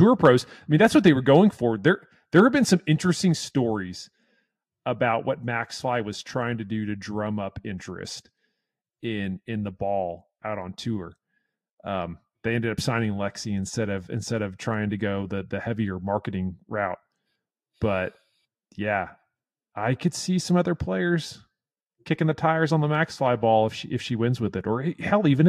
tour pros. I mean, that's what they were going for. They're there have been some interesting stories about what Maxfli was trying to do to drum up interest in in the ball out on tour. Um, they ended up signing Lexi instead of instead of trying to go the the heavier marketing route. But yeah, I could see some other players kicking the tires on the Maxfli ball if she if she wins with it or hell even